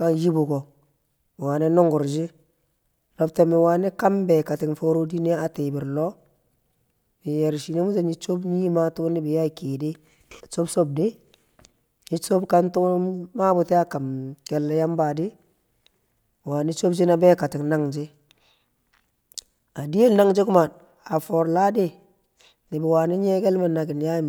din nyi ko mi wani nungurshi lobtok mi wani kam bekatim fore dine a tii bir lo, mi yer shine mi so nyi chob nyi maa tuu nibi ya keyede chob chobde nyi chob kan tuu maa buti a kam kelle yamba di mi wani chosi na bekatir nangshi a diyel nangshi kuma a foor ladi nibi wani neekel me nakin yaa